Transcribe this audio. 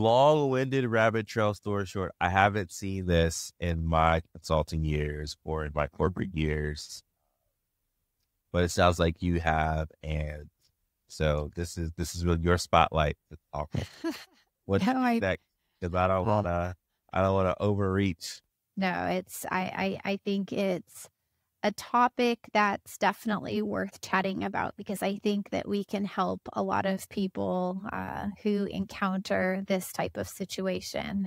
long-winded rabbit trail story short i haven't seen this in my consulting years or in my corporate years but it sounds like you have and so this is this is really your spotlight what no, I, that because i don't want to i don't want to overreach no it's I, I i think it's a topic that's definitely worth chatting about because I think that we can help a lot of people uh, who encounter this type of situation.